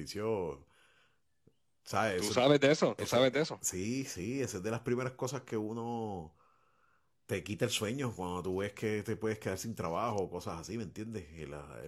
Beneficio. Tú sabes de eso, tú sabes de eso. Sí, sí, esa es de las primeras cosas que uno te quita el sueño cuando tú ves que te puedes quedar sin trabajo o cosas así, ¿me entiendes? El,